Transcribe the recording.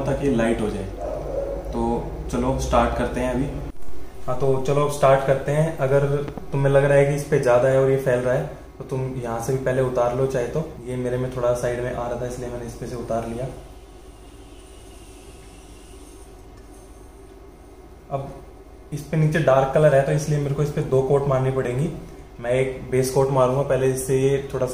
ताकि लाइट हो जाए तो चलो स्टार्ट करते हैं अभी हाँ तो चलो अब स्टार्ट करते हैं अगर तुम्हें लग रहा है कि इस पर ज़्यादा है और ये फैल रहा है तो तुम यहाँ से भी पहले उतार लो चाहे तो ये मेरे में थोड़ा साइड में आ रहा था इसलिए मैंने इस पर से उतार लिया अब इस पर नीचे डार्क कलर है तो इसलिए मेरे को इस पर दो कोट मारनी पड़ेंगी मैं एक बेस कोट मारूंगा पहले इससे ये थोड़ा